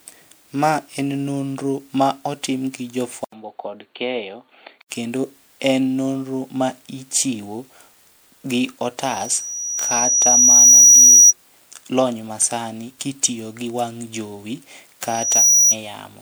Ma en nonro ma otim gi jo fuambo kod keyo. Kendo en norno ma ichiwo gi otas kata mana gi lony ma sani kitiyo gi wang' jowi kata ng'we yamo.